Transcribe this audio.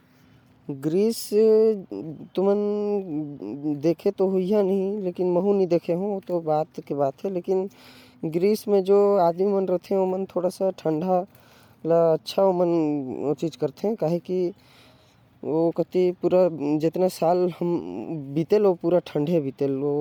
ग्रीस के बारे म भी मोके कुछ पता नही हवे। लेकिन वहा हर साल ठंडा पड़थे। बाकी मोके भी